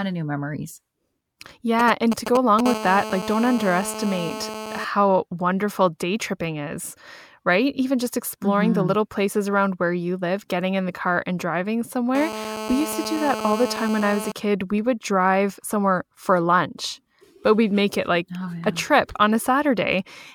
of new memories. Yeah, and to go along with that, like don't underestimate how wonderful day tripping is, right? Even just exploring mm-hmm. the little places around where you live, getting in the car and driving somewhere. We used to do that all the time when I was a kid. We would drive somewhere for lunch but we'd make it like oh, yeah. a trip on a Saturday.